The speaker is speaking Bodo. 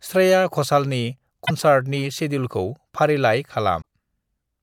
स्रेया घशालनि कनसार्टनि शेडिउलखौ फारिलाइलाय खालाम।